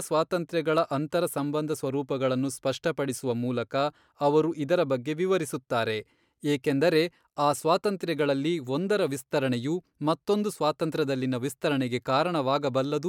ಸ್ವಾತಂತ್ರ್ಯಗಳ ಅಂತರ ಸಂಬಂಧ ಸ್ವರೂಪಗಳನ್ನು ಸ್ಪಷ್ಟಪಡಿಸುವ ಮೂಲಕ ಅವರು ಇದರ ಬಗ್ಗೆ ವಿವರಿಸುತ್ತಾರೆ, ಏಕೆಂದರೆ ಆ ಸ್ವಾತಂತ್ರ್ಯಗಳಲ್ಲಿ ಒಂದರ ವಿಸ್ತರಣೆಯು ಮತ್ತೊಂದು ಸ್ವಾತಂತ್ರ್ಯದಲ್ಲಿನ ವಿಸ್ತರಣೆಗೆ ಕಾರಣವಾಗಬಲ್ಲದು